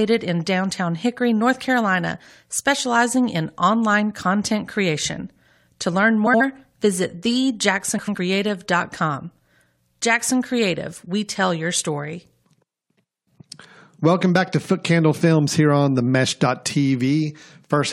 in downtown Hickory, North Carolina, specializing in online content creation. To learn more, visit thejacksoncreative.com. Jackson Creative, we tell your story. Welcome back to Footcandle Films here on the Mesh.tv. First